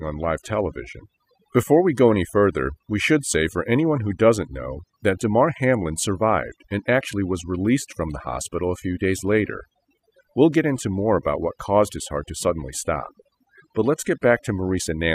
on live television. Before we go any further, we should say for anyone who doesn't know that Damar Hamlin survived and actually was released from the hospital a few days later. We'll get into more about what caused his heart to suddenly stop. But let's get back to Maurice and